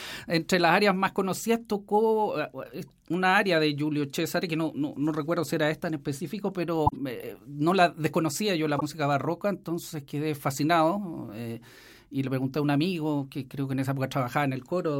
entre las áreas más conocidas tocó eh, una área de Julio César, que no, recuerdo si era esta en específico, pero eh, no la desconocía yo la música barroca, entonces quedé fascinado y le pregunté a un amigo que creo que en esa época trabajaba en el coro